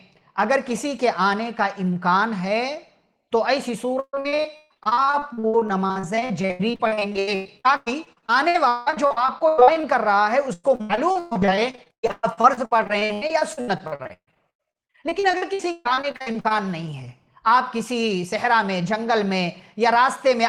اگر کسی کے آنے کا امکان ہے تو ایسی صورت میں آپ وہ نمازیں جہری پڑھیں گے تاکہ آنے والا جو آپ کو جوائن کر رہا ہے اس کو معلوم ہو جائے کہ آپ فرض پڑھ رہے ہیں یا سنت پڑھ رہے ہیں لیکن اگر کسی کے آنے کا امکان نہیں ہے آپ کسی صحرا میں جنگل میں یا راستے میں